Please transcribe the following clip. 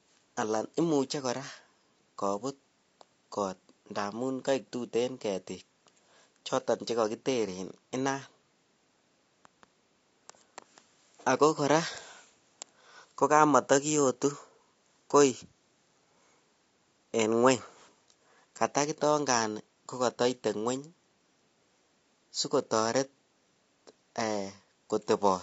alaan imuche kora kobut kot ndamun koik tuten ketik choton chekokiteren inaat, ak ko kora ko kamatokiyotu koii en ng'weny, koto kitongani kotoite ng'weny sikotoret kotebot